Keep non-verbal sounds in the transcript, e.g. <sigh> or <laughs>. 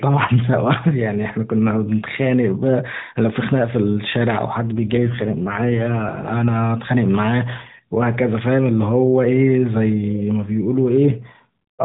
طبعا <laughs> سوا يعني احنا كنا بنتخانق بقى لو في خناقه في الشارع او حد بيجي يتخانق معايا انا اتخانق معاه وهكذا فاهم اللي هو ايه زي ما بيقولوا ايه